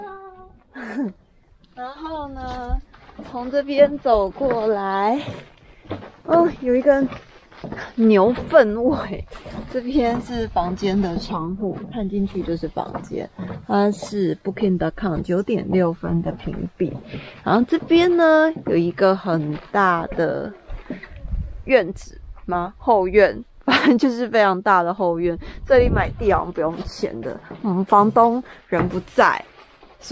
然后呢，从这边走过来，哦，有一个牛粪味。这边是房间的窗户，看进去就是房间。它是 Booking.com 九点六分的评比，然后这边呢有一个很大的院子吗？后院，反正就是非常大的后院。这里买地好像不用钱的，我们房东人不在。所